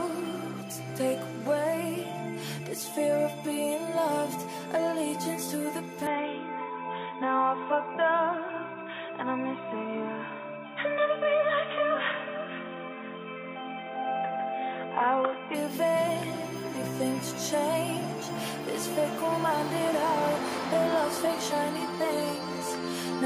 to take away this fear of being loved, allegiance to the pain. Now I fucked up and I'm missing you. I'll never be like you. I would give anything to change this fickle-minded heart that loves fake shiny things.